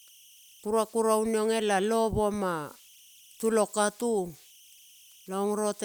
Kura kuraun ionge la lo vuo me tulo katu. La ong rotepa